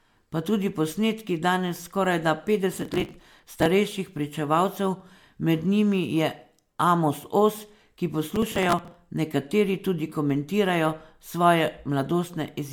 Pa tudi posnetki danes skorajda petdeset let starejših pričevalcev, med njimi je Amos Oz, ki poslušajo, nekateri tudi komentirajo, svoje mladostne